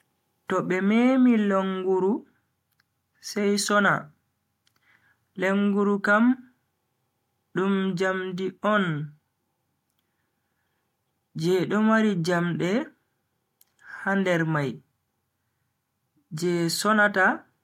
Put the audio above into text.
To be memi lenguru sai sona. lenguru kam dum jamdi on je do mari jamde ha nder mai je sonata